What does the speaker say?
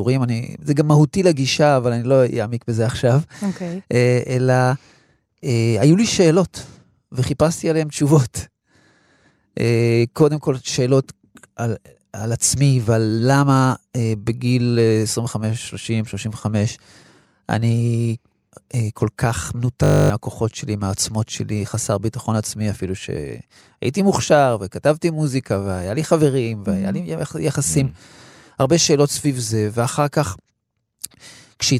אני, זה גם מהותי לגישה, אבל אני לא אעמיק בזה עכשיו. אוקיי. Okay. אה, אלא, אה, היו לי שאלות, וחיפשתי עליהן תשובות. אה, קודם כל, שאלות על, על עצמי ועל למה אה, בגיל 25, 30, 35, אני אה, כל כך נותק מהכוחות שלי, מהעצמות שלי, חסר ביטחון עצמי אפילו, שהייתי מוכשר וכתבתי מוזיקה והיה לי חברים והיה לי mm-hmm. יחסים, mm-hmm. הרבה שאלות סביב זה, ואחר כך,